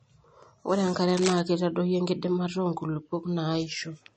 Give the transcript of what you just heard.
ore enkare naa keitadoyio enkidimata oo nkulupok naaisho